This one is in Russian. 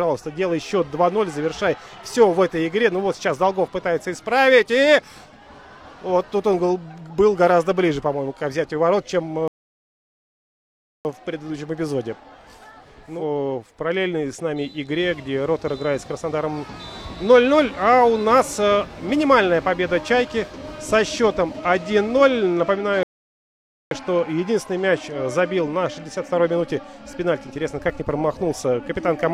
пожалуйста, делай счет 2-0, завершай все в этой игре. Ну вот сейчас Долгов пытается исправить и... Вот тут он был, гораздо ближе, по-моему, к взятию ворот, чем э, в предыдущем эпизоде. Ну, в параллельной с нами игре, где Ротор играет с Краснодаром 0-0, а у нас э, минимальная победа «Чайки» со счетом 1-0. Напоминаю, что единственный мяч э, забил на 62-й минуте с пенальти. Интересно, как не промахнулся капитан